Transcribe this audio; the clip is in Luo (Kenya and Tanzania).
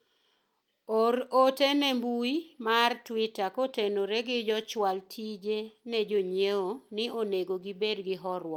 or ote ne mbui mar twita kotenore gi jochwal tije ne jonyiewo ni onego gibed gi horuok